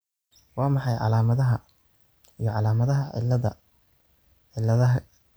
Waa maxay calaamadaha iyo calaamadaha cilladaha cilladaha